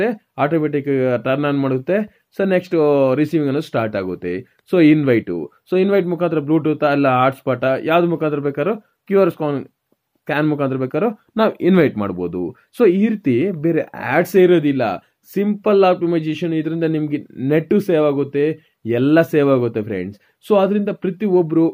automatic turn on ಮಾಡುತ್ತೆ so next receiving ಅನ್ನೋದು start ಆಗುತ್ತೆ ಸೊ ಇನ್ವೈಟು ಸೊ ಇನ್ವೈಟ್ ಮುಖಾಂತರ ಬ್ಲೂಟೂತ್ ಅಲ್ಲ ಹಾಟ್ಸ್ಪಾಟ ಯಾವ್ದು ಮುಖಾಂತರ ಬೇಕಾದ್ರೂ ಕ್ಯೂ ಆರ್ ಸ್ಕಾನ್ ಸ್ಕ್ಯಾನ್ ಮುಖಾಂತರ ಬೇಕಾದ್ರೂ ನಾವು ಇನ್ವೈಟ್ ಮಾಡ್ಬೋದು ಸೊ ಈ ರೀತಿ ಬೇರೆ ಆ್ಯಡ್ಸೇ ಇರೋದಿಲ್ಲ ಸಿಂಪಲ್ ಆಪ್ಟಿಮೈಸೇಷನ್ ಇದರಿಂದ ನಿಮಗೆ ನೆಟ್ಟು ಸೇವ್ ಆಗುತ್ತೆ ಎಲ್ಲ ಸೇವ್ ಆಗುತ್ತೆ ಫ್ರೆಂಡ್ಸ್ ಸೊ ಅದರಿಂದ ಪ್ರತಿ ಒಬ್ಬರು